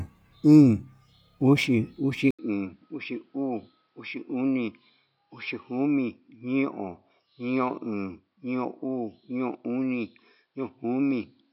íín, uxi, uxi iin, uxi uu, uxi oni, uxi komi, ñeon, ñeon iin, ñeon uu, ñeon oni, ñeon komi, ñeon íín,